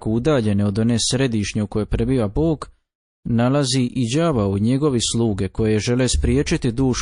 udaljene od one središnje u koje prebiva Bog, nalazi i u njegovi sluge koje žele spriječiti dušu